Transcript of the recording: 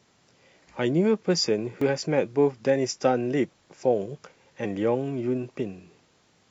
I knew A Person Who has Met Both Dennis Tan Lip Fong and Leong Yoon Pin